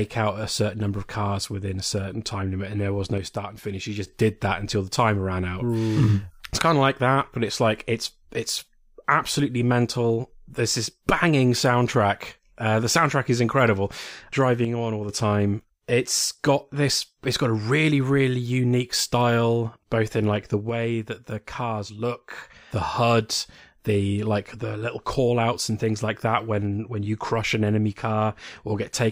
out a certain number of cars within a certain time limit and there was no start and finish you just did that until the timer ran out mm. it's kind of like that but it's like it's it's absolutely mental there's this banging soundtrack uh, the soundtrack is incredible driving on all the time it's got this it's got a really really unique style both in like the way that the cars look the hud the like the little call outs and things like that when when you crush an enemy car or get taken